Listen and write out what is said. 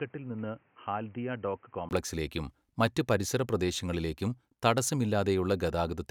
നിന്ന് ഹാൽദിയ ഡോക്ക് കോംപ്ലക്സിലേക്കും മറ്റ് പരിസര പ്രദേശങ്ങളിലേക്കും തടസമില്ലാതെയുള്ള ഗതാഗതത്തിന്